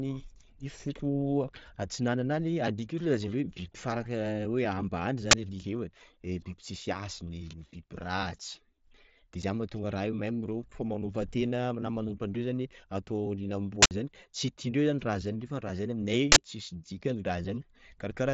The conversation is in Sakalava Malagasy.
amin'ny foko Antsinana any, alika io lazainy hoe biby faraky ambany zany alika io ai, e biby tsisy hasina, biby ratsy, de zany mahantonga raha io meme reo fa manompa tena na manompa ndreo zany atao lenamboa zany tsy tian-dreo zany raha zany, nefa raha zany aminay tsisy dikany raha zany, karakaraha